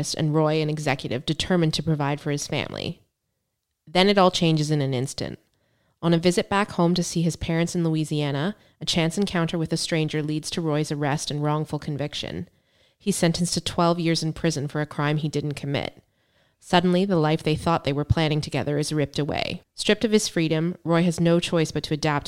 and Roy an executive determined to provide for his family. Then it all changes in an instant. On a visit back home to see his parents in Louisiana, a chance encounter with a stranger leads to Roy's arrest and wrongful conviction. He's sentenced to 12 years in prison for a crime he didn't commit. Suddenly, the life they thought they were planning together is ripped away. Stripped of his freedom, Roy has no choice but to adapt